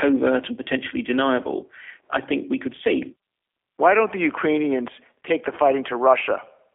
covert and potentially deniable, I think we could see. Why don't the Ukrainians take the fighting to Russia